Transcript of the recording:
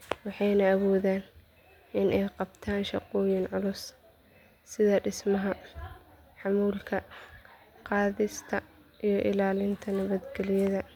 waxayna awoodaan in ay qabtaan shaqooyin culus sida dhismaha xamuulka qaadista iyo ilaalinta nabadgelyada